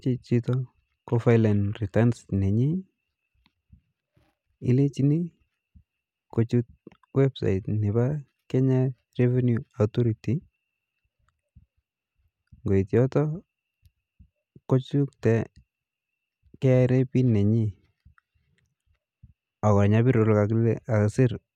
chito kufailen returns nenyi ilechini kuchut website nepo Kenya Revenue Authority, ngoit yote kuchukte kra ako nyapir yo kile